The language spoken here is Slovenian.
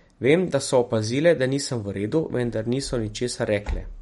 Vem, da so opazile, da nisem v redu, vendar niso ničesar rekle.